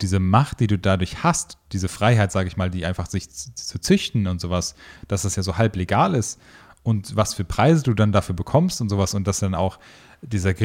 diese Macht, die du dadurch hast, diese Freiheit, sage ich mal, die einfach sich zu züchten und sowas, dass das ja so halb legal ist, und was für Preise du dann dafür bekommst und sowas und dass dann auch dieser